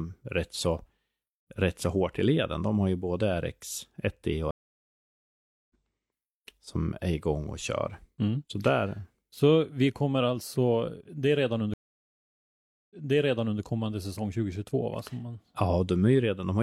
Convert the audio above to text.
rätt så, rätt så hårt i leden. De har ju både RX1E och som är igång och kör. Mm. Så där så vi kommer alltså, det är redan under kommande säsong 2022 va? Som man... Ja, de, är ju redan, de har